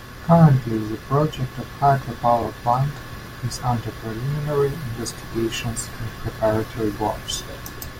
Currently the project of hydro power plant is under preliminary investigations and preparatory works.